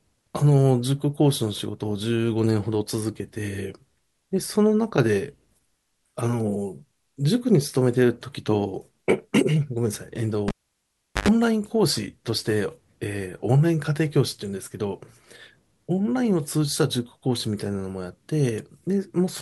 あの、塾講師の仕事を15年ほど続けて、で、その中で、あの、塾に勤めてる時と、ごめんなさい、えっと、ンライン講師として、えーオンライン家庭教師って言うんですけど、オンラインを通じた塾講師みたいなのもやって、で、もうそ